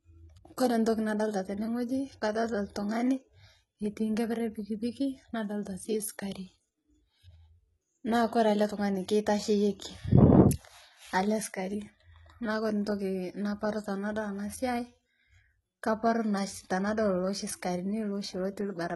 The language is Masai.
Kore ntoki naadolita tenegoji kadolita ltungani etiinkeper elpikipiki naadolita si sikarii, naa kore ale tungani ketasheyieki ale sikari naa kore ntoki nabaru tanadol anasiai kabaru naashi tanadol lol sikarini looshi lotii